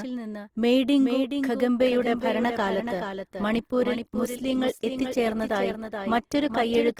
നിന്ന്, മെയ്ഡിംഗു ഖഗെംബയുടെ ഭരണകാലത്ത് മണിപ്പൂരിൽ മുസ്ലീങ്ങൾ എത്തിച്ചേർന്നതായി മറ്റൊരു കയ്യെഴുത്തുപ്രതി